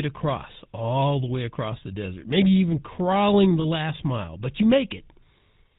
it across, all the way across the desert, maybe even crawling the last mile, but you make it.